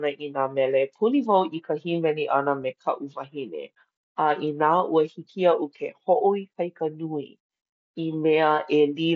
ʻana i nā mele, puni wau i ka hīmeni ʻana me kaʻu wahine. A inā ua hiki iaʻu ke hoʻoikaika nui i mea e lilo